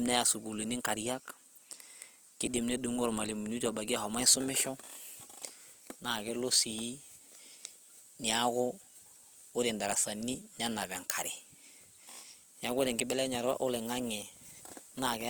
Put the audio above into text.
neya isukulini inkariak kidim nedung'oo irmalimuni itu ebaiki ahom aisumisho naa kelo sii niaku ore indarasani nenap enkare neku ore enkibelekenyata oloing'ang'e naa